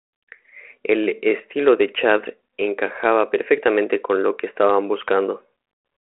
El estilo de Chad encajaba perfectamente con lo que estaban buscando.